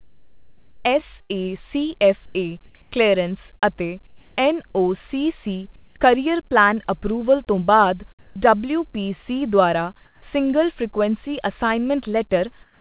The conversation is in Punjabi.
ਐੱਸਏਸੀਐੱਫਏ ਕਲੀਅਰੈਂਸ ਅਤੇ ਐੱਨਓਸੀਸੀ ਕੈਰੀਅਰ ਪਲਾਨ ਅਪਰੂਵਲ ਤੋਂ ਬਾਅਦ, ਡਬਲਿਊਪੀਸੀ ਦੁਆਰਾ ਸਿੰਗਲ ਫ੍ਰੀਕਵੈਂਸੀ ਅਸਾਈਨਮੈਂਟ ਲੈਟਰ